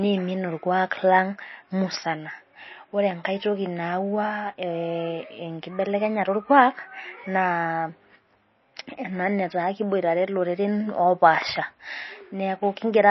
neimin, orkuaak lang' musana. ore enkae toki nayawua ee enkibelekenyata orkuaak naa ena netaa ekiboitare iloreren oo paasha. neeku kigira